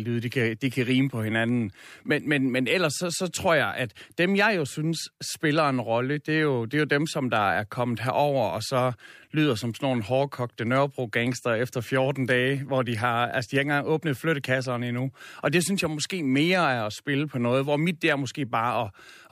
de kan, de kan rime på hinanden. Men, men, men ellers så, så tror jeg, at dem jeg jo synes spiller en rolle, det er jo, det er jo dem, som der er kommet herover, og så lyder som sådan nogle hårdkogte Nørrebro-gangster efter 14 dage, hvor de har, altså de har ikke engang åbnet flyttekasserne endnu. Og det synes jeg måske mere er at spille på noget, hvor mit der måske bare bare at,